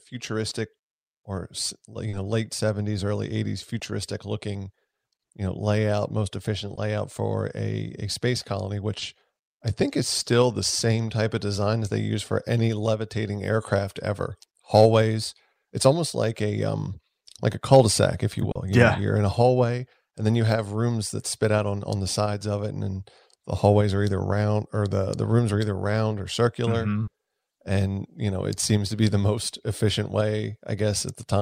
futuristic or you know, late '70s, early '80s, futuristic looking you know layout most efficient layout for a, a space colony which i think is still the same type of design as they use for any levitating aircraft ever hallways it's almost like a um like a cul-de-sac if you will you yeah know, you're in a hallway and then you have rooms that spit out on on the sides of it and then the hallways are either round or the the rooms are either round or circular mm-hmm. and you know it seems to be the most efficient way i guess at the